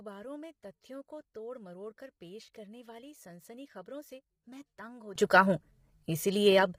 अखबारों में तथ्यों को तोड़ मरोड़ कर पेश करने वाली सनसनीखेज खबरों से मैं तंग हो चुका हूँ, इसलिए अब